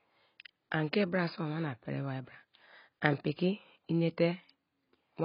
an ke brasi wana pri ba bra an piki inate